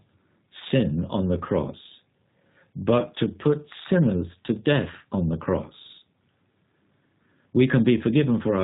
sin on the cross, but to put sinners to death on the cross. We can be forgiven for our